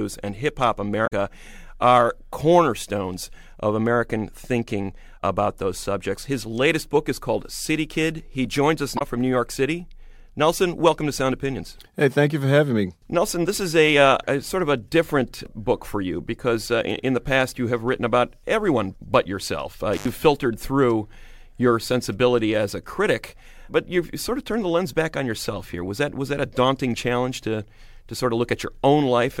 and Hip Hop America, are cornerstones of American thinking about those subjects. His latest book is called City Kid. He joins us from New York City. Nelson, welcome to Sound Opinions. Hey, thank you for having me. Nelson, this is a, uh, a sort of a different book for you because uh, in the past you have written about everyone but yourself. Uh, you've filtered through your sensibility as a critic, but you've sort of turned the lens back on yourself here. Was that was that a daunting challenge to to sort of look at your own life